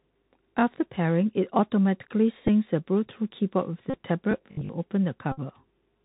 after pairing it automatically syncs the Bluetooth keyboard with the tablet when you open the cover